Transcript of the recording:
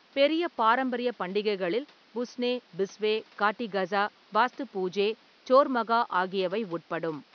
பெரிய பாரம்பரிய பண்டிகைகளில் புஸ்னே, பிஸ்வே, காட்டி கஸா, பாஸ்து பூஜே, சோர் மகா ஆகியவை உட்படும்.